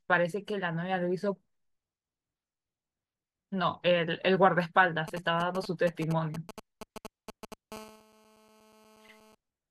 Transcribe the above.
parece que la novia lo hizo, no, el, el guardaespaldas estaba dando su testimonio.